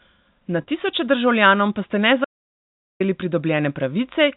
Na tisoče državljanom pa ste nezakonito odvzeli pridobljene pravice,